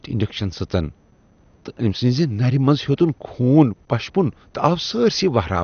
injection سٕژن تہٕ أمۍ سنزِ نرِ منزٕ ہیوٚتن خون پشپٗن تہٕ آو سٲرِسٕے واہراونہٕ